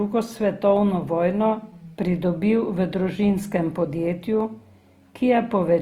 drugo svetovno vojno pridobil v družinskem podjetju, ki je po